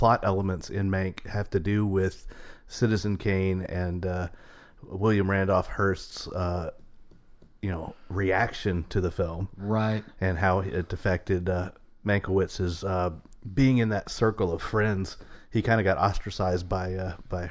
plot elements in Mank have to do with Citizen Kane and uh, William Randolph Hearst's, uh, you know, reaction to the film, right, and how it affected uh, Mankiewicz's uh, being in that circle of friends. He kind of got ostracized by uh, by